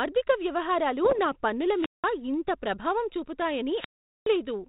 ఆర్థిక వ్యవహారాలు నా పన్నుల ఇంత ప్రభావం చూపుతాయని అనుకోలేదు.